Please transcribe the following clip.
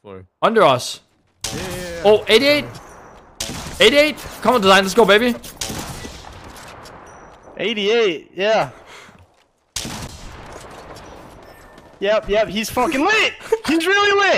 floor. Under us. Yeah, Oh, 88, 88. Come on, Taisheen. Let's go, baby. 88. Yeah. Yep, yep. He's fucking lit. he's really